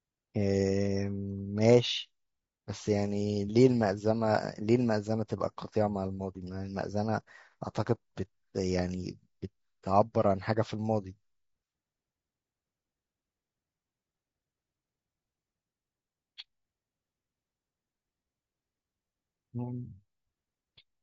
إيه ماشي بس يعني ليه المأذنة ليه المأذنة تبقى قطيعة مع الماضي ما المأذنة أعتقد بت يعني بتعبر عن حاجة في الماضي مم.